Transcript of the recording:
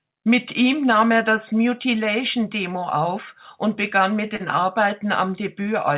Mit ihm nahm er das Mutilation-Demo auf und begann mit den Arbeiten am Debütalbum.